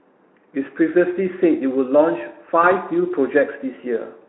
it's previously said it would launch five new projects this year